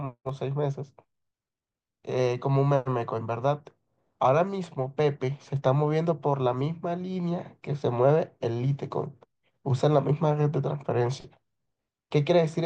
como unos seis meses, eh, como un meme, en verdad. Ahora mismo Pepe se está moviendo por la misma línea que se mueve el Litecoin. Usan la misma red de transferencia. ¿Qué quiere decir